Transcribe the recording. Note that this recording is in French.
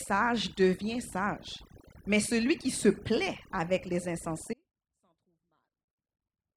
sages devient sage, mais celui qui se plaît avec les insensés